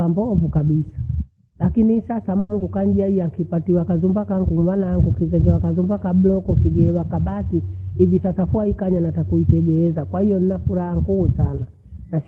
mbovu kabisaa, lakini sasa Mungu kanijalia kipatia kazumba khangu uwa nangu ukizengewa kazumba ka bloku kijiwe wakabati hivisasa fua ikaja nata kuitegeeza, kwahiyo nafuraha nguu sana,